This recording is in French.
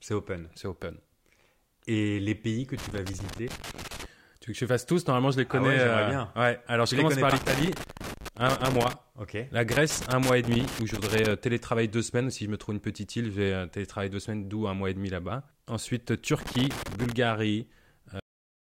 C'est open. C'est open. Et les pays que tu vas visiter Tu veux que je fasse tous Normalement, je les ah connais. Ah ouais, euh, bien. ouais. Alors, je, commence par l'Italie. Un, mois. Ok. La Grèce, un mois et demi, où je voudrais euh, télétravailler deux semaines. Si je me trouve une petite île, je vais euh, télétravailler deux semaines, d'où un mois et demi là-bas. Ensuite, Turquie, Bulgarie,